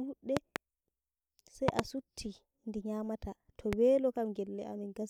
ɗuudde? sai a sutti ndi nyamata, towelo kam gelle amin